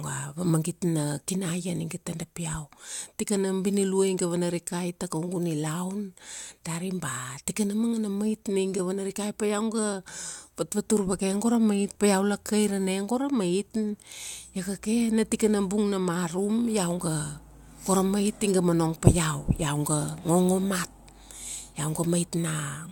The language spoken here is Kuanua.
ga, a magit na kinaian iga tadap iau. Tikana binilua iga vanarikai ta kaugu nilaun, dari ba, tikana mangana mait ni ga vanarikai, pa iau ga vatvatur vake go ra mait. Pa iau la kairene go ra mait. Iakake, na tikana bung na marum iau ga, go ra mait iga monong pa iau. Iau ga, ngongo mat. Iua ga mait na,